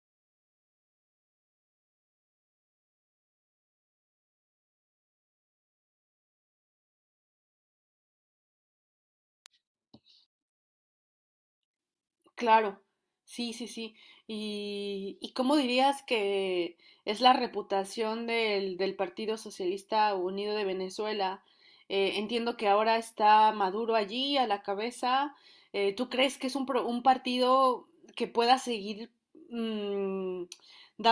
Claro, sí, sí, sí. ¿Y, y cómo dirías que es la reputación del, del Partido Socialista Unido de Venezuela? Eh, entiendo que ahora está Maduro allí a la cabeza. Eh, ¿tú crees que es un, pro- un partido que pueda seguir mm,